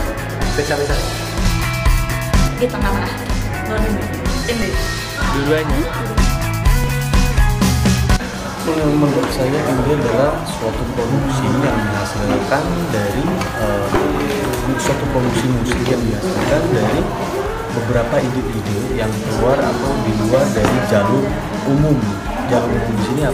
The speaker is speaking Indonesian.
Bisa-bisa Di tengah-tengah Non-indie Indie Dua-duanya menurut saya ini adalah suatu produksi yang dihasilkan dari uh, suatu produksi musik yang dihasilkan dari beberapa ide-ide yang keluar atau di luar dari jalur umum jalur umum di sini apa